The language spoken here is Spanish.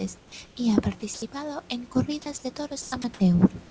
y ha participado en corridas de toros amateur.